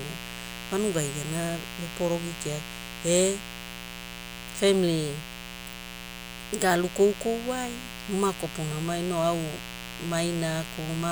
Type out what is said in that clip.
vanugai gena veporogi kia. E family gaalu koukouwai numa kopunamo ai no au mainaku ma